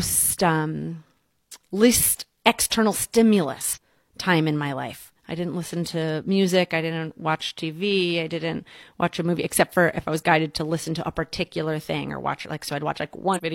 most um least external stimulus time in my life. I didn't listen to music. I didn't watch TV. I didn't watch a movie, except for if I was guided to listen to a particular thing or watch Like, so I'd watch like one